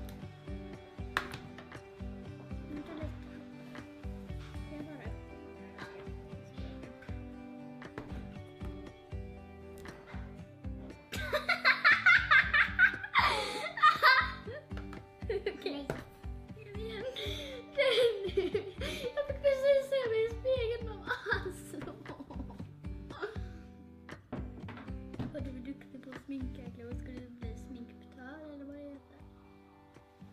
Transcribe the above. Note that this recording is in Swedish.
bror skulle bli sminkbetör eller vad det heter.